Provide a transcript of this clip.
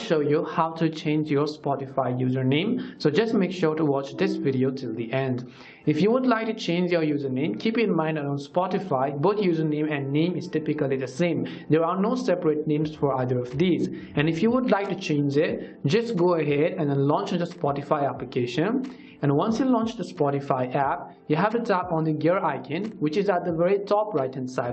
show you how to change your Spotify username. So just make sure to watch this video till the end. If you would like to change your username, keep in mind that on Spotify, both username and name is typically the same. There are no separate names for either of these. And if you would like to change it, just go ahead and launch the Spotify application and once you launch the Spotify app, you have to tap on the gear icon, which is at the very top right hand side